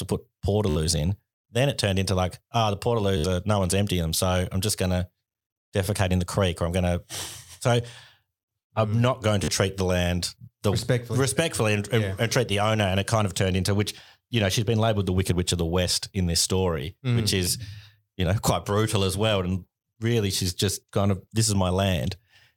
put Portaloos in then it turned into like, ah, oh, the portaloos are no one's emptying them, so I'm just going to defecate in the creek, or I'm going to. So I'm mm. not going to treat the land the, respectfully, respectfully, and, yeah. and, treat the owner. And it kind of turned into which you know she's been labelled the Wicked Witch of the West in this story, mm. which is you know quite brutal as well. And really, she's just kind of this is my land.